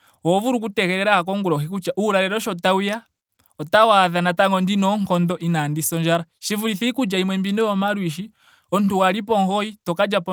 oho vulu ashike oku tegelela kongulohi kutya uulalelo sho tawuya otawu adha natango ndina oonkondo inaandi sa ondjala. Shi vulithe iikulya yimwe mbino yomalwiishi. omuntu wali pomugoyi. to ka lya